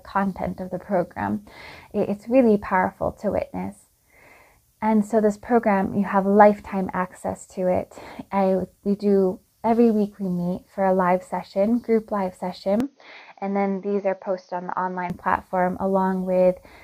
content of the program. it's really powerful to witness. And so this program, you have lifetime access to it. I we do every week we meet for a live session, group live session, and then these are posted on the online platform along with